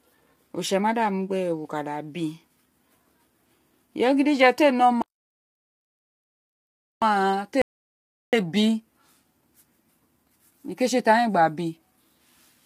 ọritse ma da mu gbere wo kạ da bi ireye grdije tí a ní oma ghaan tí a ní oma tr a bí niko owun re tse tí ạ ghaan a bí